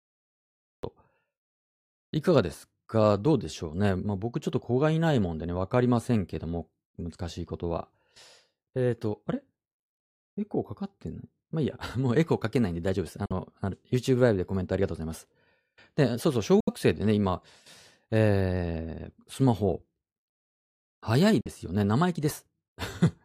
ど。いかがですかどうでしょうね。まあ僕ちょっと子がいないもんでね、わかりませんけども、難しいことは。えっ、ー、と、あれエコーかかってないまあいいや、もうエコーかけないんで大丈夫です。あの、あの YouTube ライブでコメントありがとうございます。で、そうそう、小学生でね、今、えー、スマホ、早いですよね。生意気です。